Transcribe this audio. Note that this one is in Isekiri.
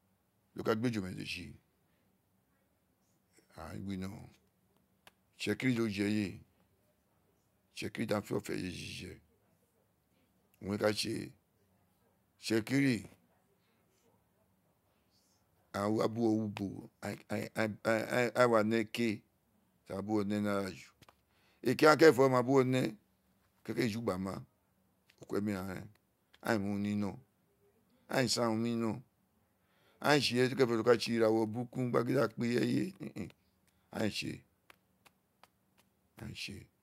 di oka bí ino bíbǐ tsi itse kírí dọ jí eye éè itsekírí dí agháà fi ọ́fọ́ eye jije owun re ka tse itsẹkírì agháàn wa bu uwo wi ubo éè wa ne eké tí agháàn wa bu uwo ne ní ara ju eké kéiènfo agháàn ma bu uwo ne. kéké ejú gba má ó ku emi agháàn rén agháàn éè mu urun ní inọ. aghààn éè sàn urun ní inó agháàn éè tsi ireye kérènfọ tí o ka tse irawọ burúkún gba gin dí a kpa ireye agháàn èè tse agháàn éè tse